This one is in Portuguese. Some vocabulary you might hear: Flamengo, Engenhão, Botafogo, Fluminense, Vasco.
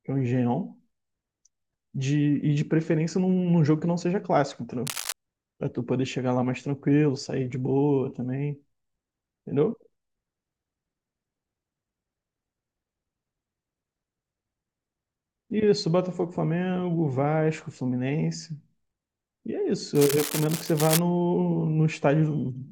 Que é o Engenhão. De, e de preferência num, num jogo que não seja clássico, entendeu? Pra tu poder chegar lá mais tranquilo, sair de boa também, entendeu? Isso, Botafogo, Flamengo, Vasco, Fluminense. E é isso, eu recomendo que você vá no, no estádio,